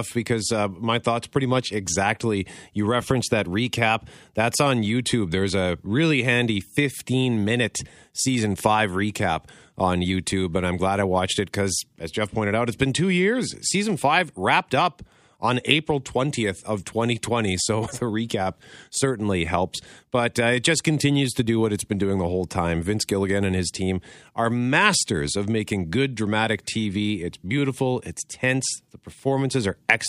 because uh, my thoughts pretty much exactly. You referenced that recap. That's on YouTube. There's a really handy 15 minute season five recap on YouTube, and I'm glad I watched it because, as Jeff pointed out, it's been two years. Season five wrapped up on April 20th of 2020. So the recap certainly helps, but uh, it just continues to do what it's been doing the whole time. Vince Gilligan and his team are masters of making good dramatic TV. It's beautiful, it's tense, the performances are